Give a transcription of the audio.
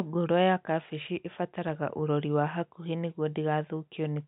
Mĩũngũrwa ya kambĩji ĩbataraga ũrori wa hakuhĩ nĩguo ndĩgathũkio nĩ